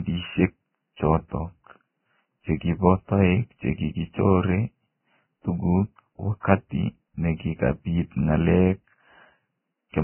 kipindishek chotok chekipo toek chekikichoree tukuk, wakati nekikapit ng'aleek